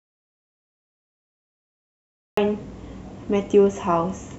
behind Matteo's house